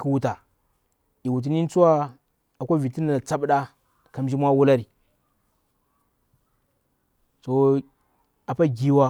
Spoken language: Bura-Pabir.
ikhiwuta ihiwutinini tsuwa akwa viti mdana tsapna ti mwa wulari toa apa giwa,